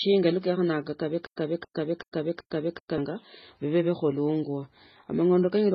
shinga yeye khaha bibe bikholangwa, amang’ondo kanyala